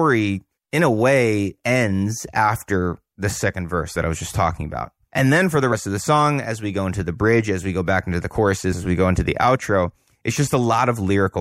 story in a way ends after the second verse that I was just talking about. And then for the rest of the song, as we go into the bridge, as we go back into the choruses, as we go into the outro, it's just a lot of lyrical